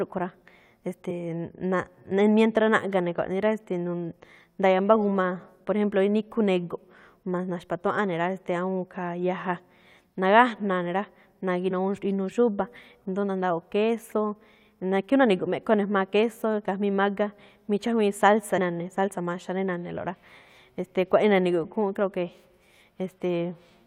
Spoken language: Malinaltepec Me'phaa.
rúꞌkho̱ rá, e̱ste̱e̱ naꞌne- mientra naꞌga̱ ne̱ kuaꞌnii rá, e̱ste̱e̱, nu̱ne̱, nda̱ya̱ mbá g a, por ejemplo rí níkhú nego̱, ma̱-na̱xpatuáꞌán ne̱ rá, ste̱e̱, awúun khaa yaja. Nagájna̱a ne̱ rá, na̱grígu ne̱ awúun inuu xúba̱. Ndóo na̱ndáwo̱o̱ꞌ queso, xó na̱ni̱gu̱ꞌ me̱ꞌkho ne̱ jma̱a̱ queso gajmí mágá mí chájwíin salsa na̱ne̱, salsa maxa rí na̱ne̱lo̱ꞌ rá. E̱ste̱e̱ kuaꞌnii na̱ni̱gu̱ꞌ khúúnꞌ, creo que, e̱ste̱e̱,